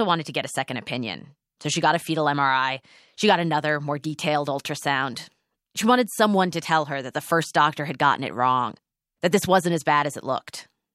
wanted to get a second opinion. So she got a fetal MRI, she got another, more detailed ultrasound. She wanted someone to tell her that the first doctor had gotten it wrong, that this wasn't as bad as it looked.